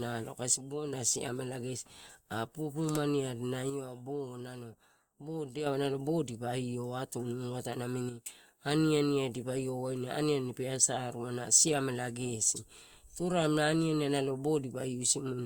dia kusi bo, na siamela gesi aga pupu maniai bo nalo, bo dedeau bo dipa atunu muatae amini ani ani ai dipa lo waina ani ani pe asaru na siamela gesi, turarema ani ani nalo badipa iusimu